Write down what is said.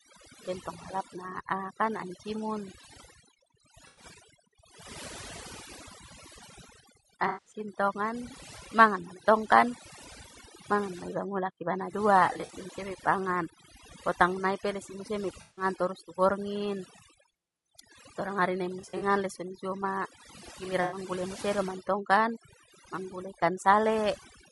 i baen tong lalapna aha kan ancimun. i tongan mangan mantong kan, mangan ma mulak i ba nadua les i muse mei ipangan, potang nai pe les i muse mei ipagan, torus tu borngin, torang ari nai musengan les soni juo ma, giliran amnggule muse doma tong kan, mangule ikan sale,